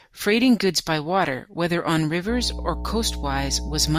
freighting goods by water, whether on rivers or coastwise was